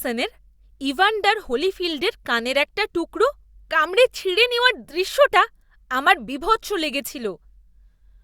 টাইসনের Evander হোলিফিল্ডের কানের একটা টুকরো কামড়ে ছিঁড়ে নেওয়ার দৃশ্যটা আমার বীভৎস লেগেছিল।